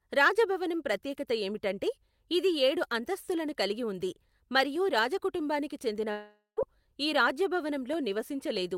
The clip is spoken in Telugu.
రాజభవనం ప్రత్యేకత ఏమిటంటే ఇది ఏడు అంతస్తులను కలిగి ఉంది మరియు రాజ కుటుంబానికి చెందిన ఈ రాజ్యభావనంలో నివసించలేదు.